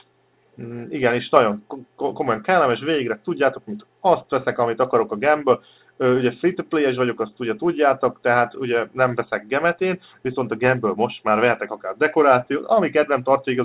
Mm, igen, és nagyon komolyan kellemes, végre tudjátok, mint azt veszek, amit akarok a gemből. Ugye free-to-play-es vagyok, azt ugye tudjátok, tehát ugye nem veszek gemet én, viszont a gemből most már vehetek akár dekorációt, ami kedvem tartja